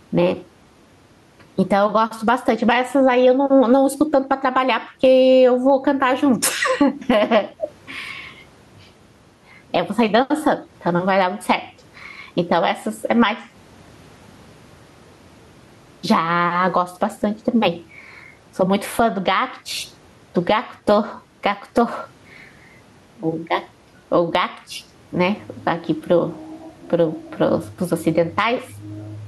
né? Então eu gosto bastante, mas essas aí eu não, não escuto tanto para trabalhar, porque eu vou cantar junto. Eu vou sair dançando, então não vai dar muito certo. Então essas é mais. Já gosto bastante também. Sou muito fã do Gact, do Gacto, Gacto, ou Gact, ou Gact, né? Aqui pro, pro, pros, pros ocidentais.